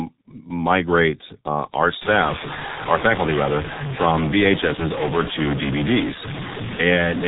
migrate uh, our staff, our faculty rather, from VHSs over to DVDs. And